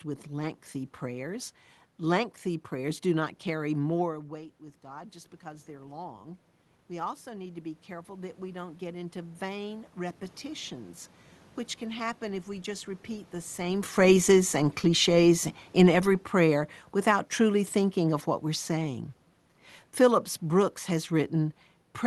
with lengthy prayers. Lengthy prayers do not carry more weight with God just because they're long. We also need to be careful that we don't get into vain repetitions, which can happen if we just repeat the same phrases and cliches in every prayer without truly thinking of what we're saying. Phillips Brooks has written